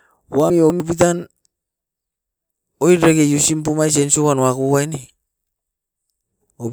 wami opitan oi dake usim pumai sensaw anua kuene